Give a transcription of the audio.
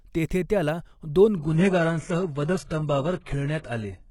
तेथे त्याला दोन गुन्हेगारांसह वधस्तंभावर खिळण्यात आले.